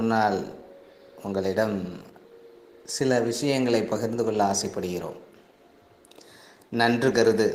முன்னால் உங்களிடம் சில விஷயங்களை பகிர்ந்து கொள்ள ஆசைப்படுகிறோம் நன்று கருது